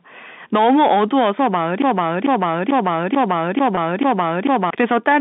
너무 어두워서 마을이 그래서